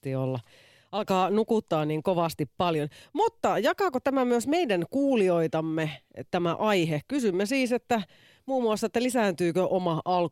olla alkaa nukuttaa niin kovasti paljon. Mutta jakaako tämä myös meidän kuulijoitamme eh, tämä aihe? Kysymme siis, että muun muassa, että lisääntyykö oma